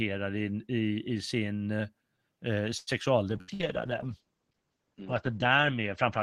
debuterade i, i, i sin sexualdebuterade. Mm. Och att det därmed, framförallt